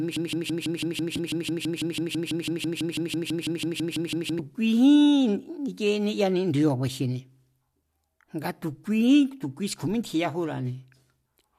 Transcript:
tu̱kuijín niya nindi̱ba̱ ku̱e̱ji̱ne̱, nga tu̱ kuií, tu̱ kui ske̱nítji̱e̱n yajura̱ne̱,